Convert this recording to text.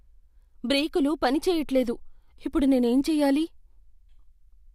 బ్రేకులు పనిచేయట్లేదు. ఇప్పుడు నేనేం చేయాలి?